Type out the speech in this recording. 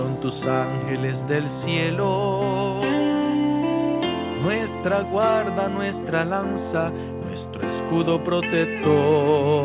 son tus ángeles del cielo nuestra guarda, nuestra lanza, nuestro escudo protector.